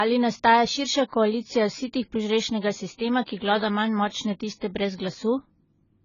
Ali nastaja širša koalicija sitih požrešnega sistema, ki gloda manj močne, tiste brez glasu?